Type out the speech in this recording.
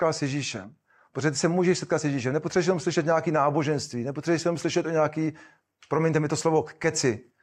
s Ježíšem. Protože ty se můžeš setkat s Ježíšem. Nepotřebuješ jenom slyšet nějaké náboženství, nepotřebuješ jenom slyšet o nějaký, promiňte mi to slovo, keci